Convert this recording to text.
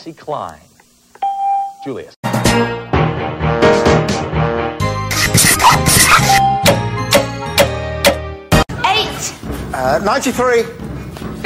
Cline? Julius. Eight. Uh, 93.